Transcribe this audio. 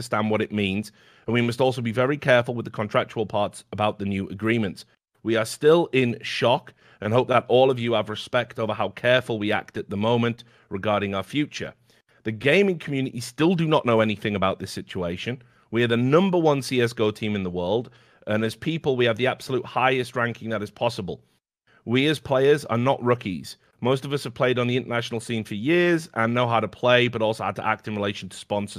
understand what it means, and we must also be very careful with the contractual parts about the new agreements. We are still in shock and hope that all of you have respect over how careful we act at the moment regarding our future. The gaming community still do not know anything about this situation. We are the number one CSGO team in the world, and as people, we have the absolute highest ranking that is possible. We as players are not rookies. Most of us have played on the international scene for years and know how to play, but also how to act in relation to sponsors,